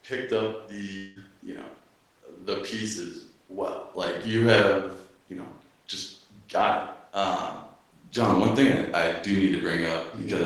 picked up the you know the pieces well like right. you have you know just got it um john one thing i, I do need to bring up mm-hmm. because